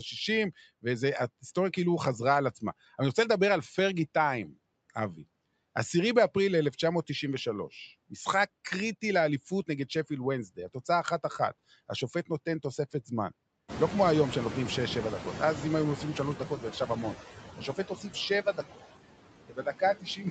ה-60, וזה, ההיסטוריה כאילו חזרה על עצמה. אני רוצה לדבר על פרגי טיים, אבי. 10 באפריל 1993, משחק קריטי לאליפות נגד שפיל ונסדי, התוצאה אחת-אחת, השופט נותן תוספת זמן. לא כמו היום שנותנים 6-7 דקות. אז אם היו מוסיפים 3 דקות זה עכשיו המון. השופט הוסיף 7 דקות. ובדקה ה-97,